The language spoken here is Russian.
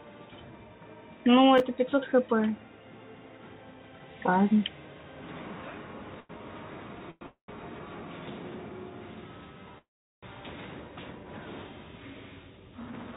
Ну, это 500 хп. Ладно.